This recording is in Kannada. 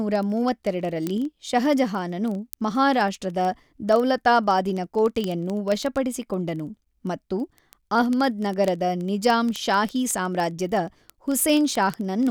ಮೂವತ್ತೆರಡರಲ್ಲಿ, ಷಹಜಹಾನನು ಮಹಾರಾಷ್ಟ್ರದ ದೌಲತಾಬಾದಿನ ಕೋಟೆಯನ್ನು ವಶಪಡಿಸಿಕೊಂಡನು ಮತ್ತು ಅಹ್ಮದ್‌ನಗರದ ನಿಜಾಂ ಶಾಹಿ ಸಾಮ್ರಾಜ್ಯದ ಹುಸೇನ್ ಶಾಹನನ್ನು